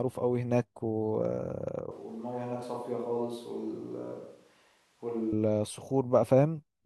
معروف قوي هناك و... آه، والمية هناك صافية خالص وال... والصخور بقى فاهم